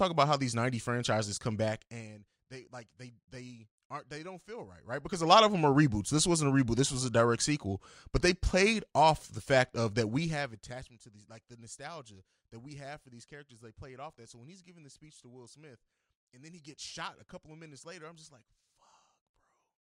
talk about how these 90 franchises come back and they like they they aren't they don't feel right right because a lot of them are reboots this wasn't a reboot this was a direct sequel but they played off the fact of that we have attachment to these like the nostalgia that we have for these characters they played off that so when he's giving the speech to will smith and then he gets shot a couple of minutes later i'm just like fuck